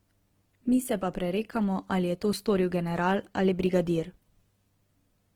Mi se pa prerekamo, ali je to storil general ali brigadir.